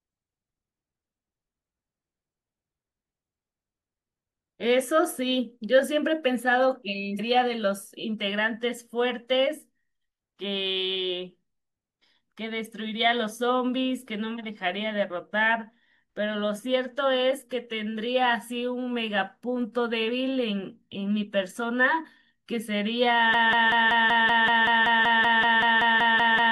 Eso sí, yo siempre he pensado que sería de los integrantes fuertes, que, que destruiría a los zombies, que no me dejaría derrotar, pero lo cierto es que tendría así un megapunto débil en, en mi persona, que sería